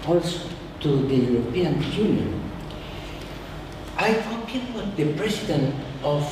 also to the European Union. I talking what the president of